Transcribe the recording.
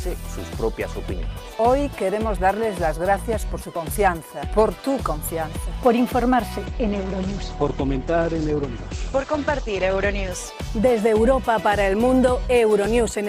sus propias opiniones. Hoy queremos darles las gracias por su confianza, por tu confianza. Por informarse en Euronews. Por comentar en Euronews. Por compartir Euronews. Desde Europa para el mundo, Euronews en